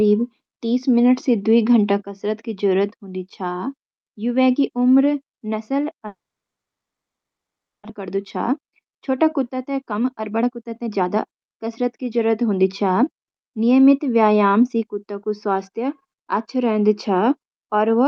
करीब तीस मिनट सी द्वि घंटा कसरत की ज़रूरत होदी छा। यू वेकी उम्र, नस्ल, करदु छ। छोटा कुत्ते तें कम अर बड़े कुत्ते तें ज्यादा कसरत की ज़रूरत होदी छ। नियमित व्यायाम सी कुत्ते कु स्वास्थ्य अच्छा रहन दै छे अर वो